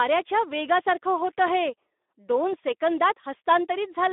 वाऱ्याच्या वेगासारखं होतं हे. दोन सेकंदात हस्तांतरित झाले